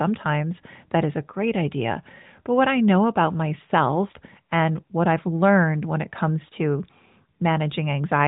sometimes that is a great idea. But what I know about myself and what I've learned when it comes to managing anxiety